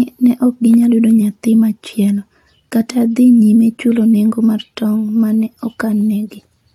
ne ok ginyal yudo nyathi machielo, kata dhi nyime chulo nengo mar tong’ ma ne okan negi